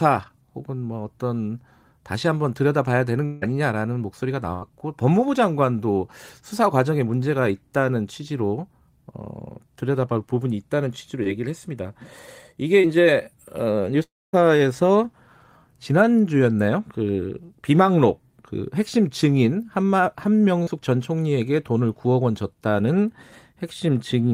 혹은 뭐 어떤 다시 한번 들여다봐야 되는 아니냐라는 목소리가 나왔고 법무부 장관도 수사 과정에 문제가 있다는 취지로 어, 들여다볼 부분이 있다는 취지로 얘기를 했습니다. 이게 이제 어, 뉴스터파에서 지난주였나요? 그 비망록 그 핵심 증인 한마, 한명숙 전 총리에게 돈을 9억 원 줬다는 핵심 증인